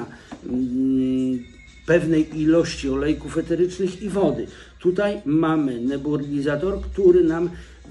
mm, pewnej ilości olejków eterycznych i wody. Tutaj mamy nebulizator, który nam